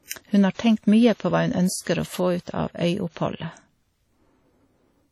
Hun har tenkt mye på hva hun ønsker å få ut av øyoppholdet.